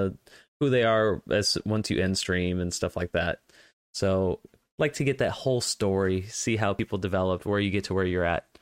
of who they are as once you end stream and stuff like that. So like to get that whole story, see how people developed, where you get to where you're at.